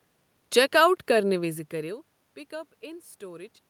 check out كرنہٕ وِز کٔرٮ۪و ' پِک اپ ان سٹورٕچ'